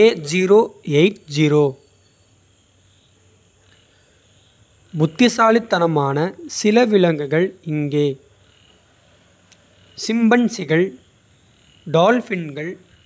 புத்திசாலித்தனமான சில விலங்குகள் இங்கே. சிம்பன்சிகள் டால்பின்கள்